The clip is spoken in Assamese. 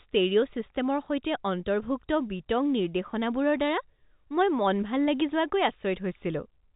ষ্টেৰিঅ' ছিষ্টেমৰ সৈতে অন্তৰ্ভুক্ত বিতং নিৰ্দেশনাবোৰৰ দ্বাৰা মই মন ভাল লাগি যোৱাগৈ আচৰিত হৈছিলোঁ।